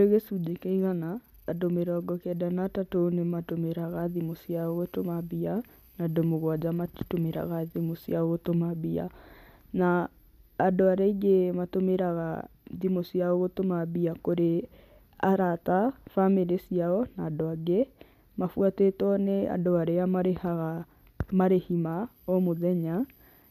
gĩcunjĩ kĩa igana, andũ mĩrongo kenda na atatũ nĩ matũmagĩra thimu ciao gũtũma mbia, na andũ mũgwanja matitũmagĩra thimũ ciao gũtũma mbia, na andũ arĩa aingĩ matũmĩraga thimũ ciao gũtũma mbia kũrĩ arata, bamĩrĩ ciao, na andũ angĩ, mabuatĩtwo nĩ andũ arĩa marĩhaga marĩhi ma o mũthenya,